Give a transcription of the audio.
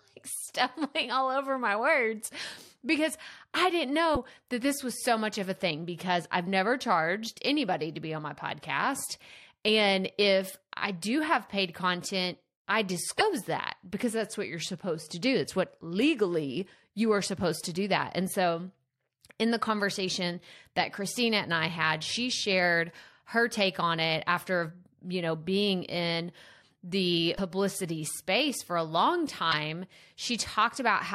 stumbling all over my words because I didn't know that this was so much of a thing because I've never charged anybody to be on my podcast. And if I do have paid content, I disclose that because that's what you're supposed to do. It's what legally you are supposed to do that. And so, in the conversation that Christina and I had, she shared her take on it after, you know, being in the publicity space for a long time. She talked about